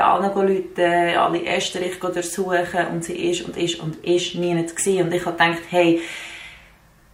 allen Leuten, alle Esterich durchsuchen und sie ist und ist und ist nie nicht Und ich habe gedacht, hey,